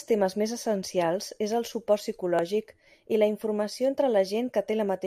temes més essencials és el suport psicològic i la informació entre la gent que té la